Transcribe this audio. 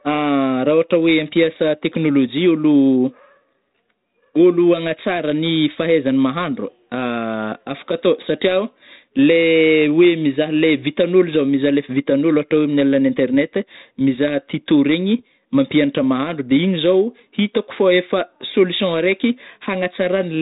Ra ôhatra hoe ampiasa teknolojia ôlo-ôlo hagnatsara ny fahaizany mahandro, afaka atao satriao, le oe mizaha le vitanôlo zao - mizaha le ef vitanôlo ôhatra hoe aminy alalany internet mizaha tuto regny mampianatra mahandro de iny zao hitako fô efa solution araiky hagnatsarana